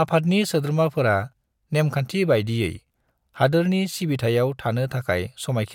आफादनि सोद्रोमाफोरा नेमखान्थि बायदियै हादोरनि सिबिथायाव थानो थाखाय समायखीरा